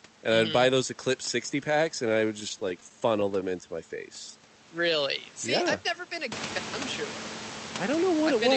And mm-hmm. I'd buy those Eclipse 60 packs and I would just like funnel them into my face. Really? See, yeah. I've never been a gum chewer. I don't know what I've it